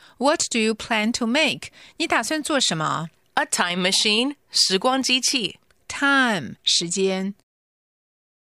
What do you plan to make? make？你打算做什么？A time machine，时光机器。Time 时间，for people to